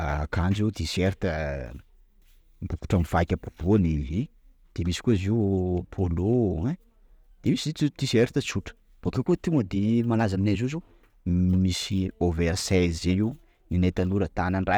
akanjo t-shirt bokotra mivaky ampovoany vy; de misy koa izy io pôlo ein! _x000D_ De misy izy io t-shirt tsotra! bakeo tonga de malaza aminay zao zao: misy oversize zay eo: nenay tanora, tanan'ny raha